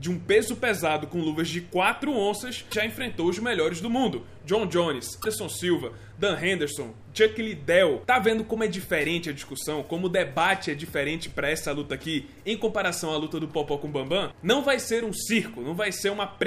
de um peso pesado com luvas de 4 onças já enfrentou os melhores do mundo. John Jones, Anderson Silva, Dan Henderson, Chuck Liddell. Tá vendo como é diferente a discussão, como o debate é diferente para essa luta aqui em comparação à luta do Popó com o Bambam? Não vai ser um circo, não vai ser uma